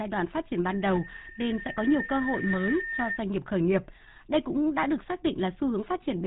đoạn phát triển ban đầu, nên sẽ có nhiều cơ hội mới cho doanh nghiệp khởi nghiệp. Đây cũng đã được xác định là xu hướng phát triển